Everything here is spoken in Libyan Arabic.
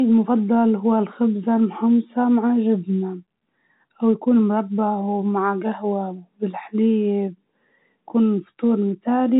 المفضل ديما دحي مع خبزه، ولا حليب وشاهي، مع شوية اه